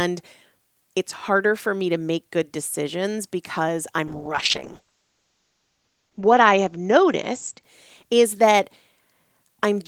it's harder for me to make good decisions because I'm rushing. What I have noticed is that I'm